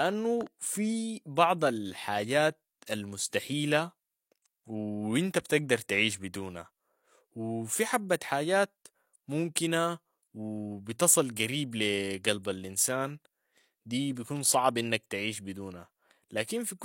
لانو في بعض الحاجات المستحيلة و انت بتقدر تعيش بدونها و في حبة حاجات ممكنة و بتصل قريب لقلب الانسان، دي بيكون صعب انك تعيش بدونها، لكن في